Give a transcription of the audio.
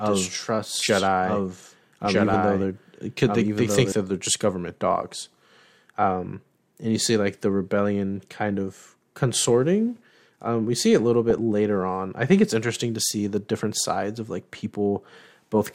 distrust of Jedi, um, even though they're could they, they think that they're just government dogs. Um, and you see like the rebellion kind of consorting um, we see it a little bit later on. I think it's interesting to see the different sides of like people both